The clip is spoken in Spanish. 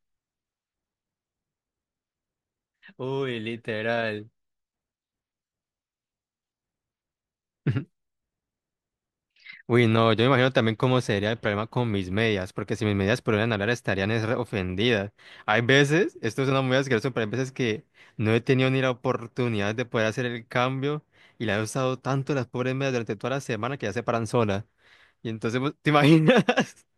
uy, literal. Uy, no, yo me imagino también cómo sería el problema con mis medias, porque si mis medias pudieran hablar estarían es re ofendidas. Hay veces, esto suena muy asqueroso, pero hay veces que no he tenido ni la oportunidad de poder hacer el cambio y la he usado tanto las pobres medias durante toda la semana que ya se paran sola. Y entonces, pues, ¿te imaginas?